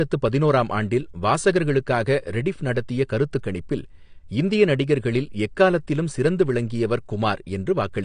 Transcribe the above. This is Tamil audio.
பதினோராம் ஆண்டில் வாசகர்களுக்காக ரெடிஃப் நடத்திய கருத்துக்கணிப்பில், "இந்திய நடிகர்களில் எக்காலத்திலும் சிறந்து விளங்கியவர் குமார்" என்று